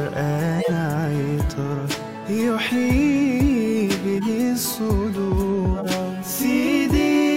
القرآن عطرا يحيي به الصدور سيدي